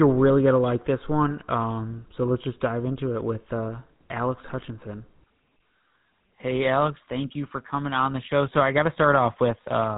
you're really going to like this one. Um, so let's just dive into it with uh, Alex Hutchinson. Hey, Alex, thank you for coming on the show. So I got to start off with uh,